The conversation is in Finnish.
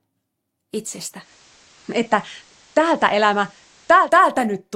itsestä? Että täältä elämä, täältä nyt